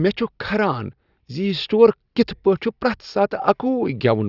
مےٚ چھ کھران ز یہ سٹور کتھ پٲٹھۍ چھ پرٛیتھ ساتہٕ اکُے گیون